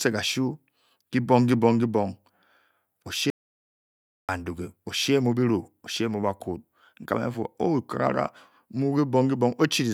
ótibe ka-shú kibong-kibong, o-shee, bá ndinge o-shee mu ba bakun, o-shee mú bira nkabé nfu o-okagara mu kibong. O-shi di